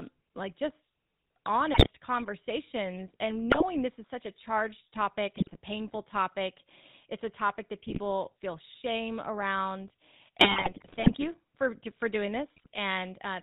like just honest conversations and knowing this is such a charged topic, it's a painful topic, it's a topic that people feel shame around. And thank you for for doing this, and uh,